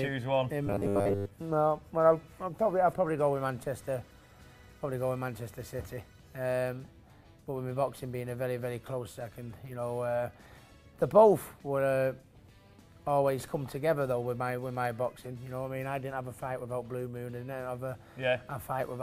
to choose one. In many ways, no. Well, I'll, I'll, probably I'll probably go with Manchester. Probably go with Manchester City. Um, but with my boxing being a very, very close second. You know, uh, the both were uh, always come together though with my with my boxing. You know, what I mean, I didn't have a fight without Blue Moon, and then not have a, yeah. a fight without